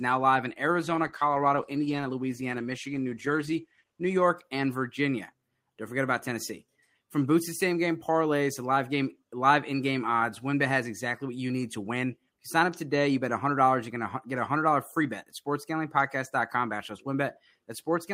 now live in Arizona, Colorado, Indiana, Louisiana, Michigan, New Jersey, New York, and Virginia. Don't forget about Tennessee. From boots to same game parlays to live game, live in game odds, WynnBET has exactly what you need to win. If you sign up today, you bet $100, you're going to get a $100 free bet at sportsgamblingpodcast.com backslash wynnbet. That's